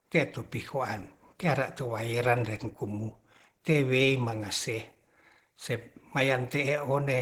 tetupihoan tera to wairan re tewei mangase sep mayang te'e ondei